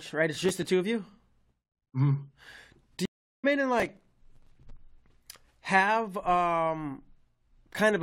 right? It's just the two of you. Mm-hmm. Do in and like have um, kind of